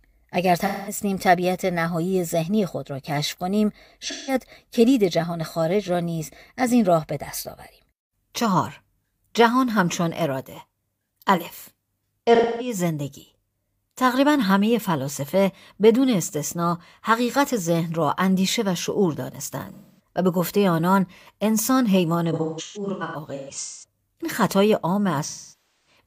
اگر توانستیم طبیعت نهایی ذهنی خود را کشف کنیم شاید کلید جهان خارج را نیز از این راه به دست آوریم چهار جهان همچون اراده الف زندگی تقریبا همه فلاسفه بدون استثنا حقیقت ذهن را اندیشه و شعور دانستند و به گفته آنان انسان حیوان با شعور و عاقلی است این خطای عام